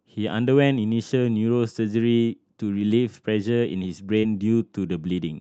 he underwent initial neurosurgery to relieve pressure in his brain due to the bleeding